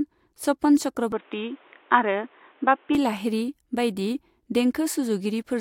सपन चक्रवर्ती आरो बाप्पी लाहिड़ी बाइदि देंखो सुजुगिरिफोरजों